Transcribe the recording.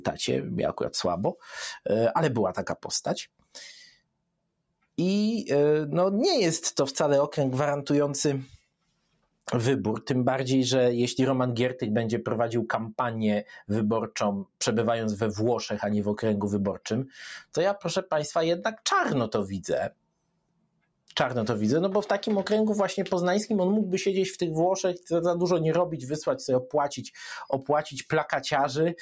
pamiętacie, ja akurat słabo, e, ale była taka postać. I e, no, nie jest to wcale okręg gwarantujący wybór, tym bardziej, że jeśli Roman Giertych będzie prowadził kampanię wyborczą, przebywając we Włoszech, a nie w okręgu wyborczym, to ja, proszę Państwa, jednak czarno to widzę. Czarno to widzę, no bo w takim okręgu właśnie poznańskim on mógłby siedzieć w tych Włoszech, za dużo nie robić, wysłać sobie, opłacić, opłacić plakaciarzy,